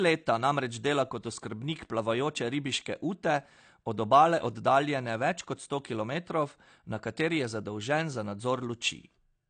leta namreč dela kot oskrbnik plavajoče ribiške ute, od obale oddaljene več kot sto kilometrov, na kateri je zadolžen za nadzor luči.